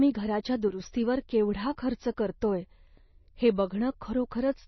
मी घराच्या दुरुस्तीवर केवढा खर्च करतोय हे बघणं खरोखरच